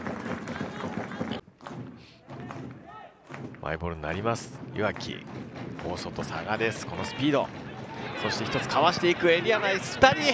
マイボールになります岩木大外佐賀ですこのスピードそして1つかわしていくエリア内2人ヘ